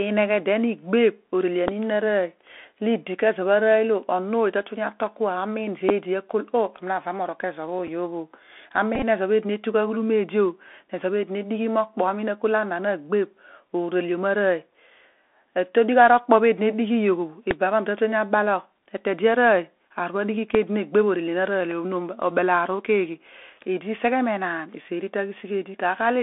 ineghen den kedio iru igbeebh no relian inon arooy olo idi kua kezo arooy olo onon ooy ta tueni atal kua amiin odi akol ani neva morol kezo bho ooy bho amiin ezo bho aedi na tugh aghumdum eedi bho needighi mo kpo neniin ekii ana na gbeebin oreliom arooy. to digh okpo bho eedi nedigh eedi negbebh, akr bho adigh ezo keghe eedi seghe meenaan etuani ta aloor eedi, karolo